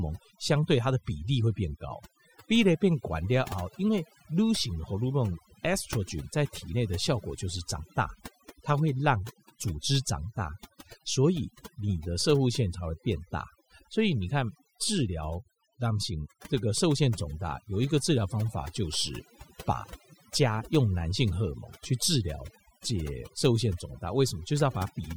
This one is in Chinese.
蒙相对它的比例会变高，比例变管掉哦。因为 l u 荷尔蒙。h estrogen 在体内的效果就是长大。它会让组织长大，所以你的射护线才会变大。所以你看，治疗男性这个射护腺肿大，有一个治疗方法就是把加用男性荷尔蒙去治疗解射护腺肿大。为什么？就是要把比